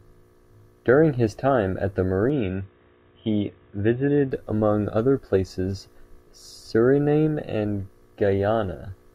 During his time at the marine he visited among other places Suriname and Guyana.